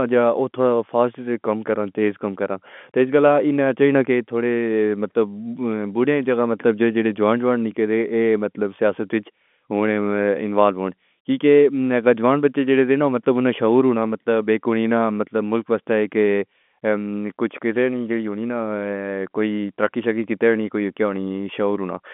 جائے یا فاسٹ کم کریں، تیز کم کریں، تیز گلا چاہیے کہ تھوڑے مطلب بوڑھے جگہ مطلب جو جواہر نہیں کرتے۔ یہ مطلب سیاست میں انول ہونا ہے کیونکہ جواں بچے جن کو مطلب انہیں شہور ہونا مطلب ایک مطلب ملک کے لیے کہ کچھ نہ ہو نہ کچھ۔ ترقی کی طرف نہیں کیا، شہور ہونا،